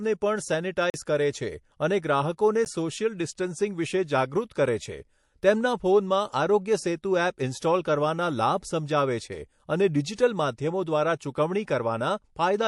પણ સેનિટાઇઝ કરે છે અને ગ્રાહકોને સોશિયલ ડિસ્ટન્સિંગ વિશે જાગૃત કરે છે, તેમના ફોનમાં આરોગ્ય સેતુ એપ ઇન્સ્ટોલ કરવાના લાભ સમજાવે છે અને ડિજિટલ માધ્યમો દ્વારા ચુકવણી કરવાના ફાયદા